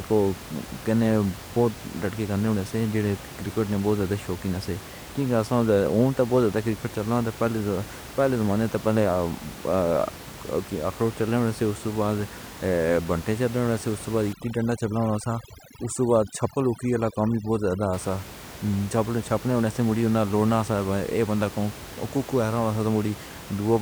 کنے بہت لڑکیاں نیولے تھے، جہاں کرکٹ دے بہت شوقین تھے کیونکہ اوہ بہت زیادہ کرکٹ چلاندے تھے۔ پہلے زمانے وچ پہلے اخروٹ چلان والا کھیل ہوندے تھے، اس دے بعد بھنٹے چلان والا تھا، فیر ہیٹی ڈنڈا چلان والا آیا۔ اس دے بعد چھپ لگا کے والا کھیل وی بہت مشہور تھا۔ جب چھپن موڑ کے لوڑنا ہوندا تے اک بندہ کوئی تھاں تے رہندا تے وچ دو